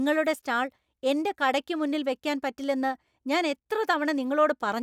നിങ്ങളുടെ സ്റ്റാൾ എന്‍റെ കടയ്ക്ക് മുന്നിൽ വെക്കാൻ പറ്റില്ലെന്ന് ഞാൻ എത്ര തവണ നിങ്ങളോട് പറഞ്ഞതാ?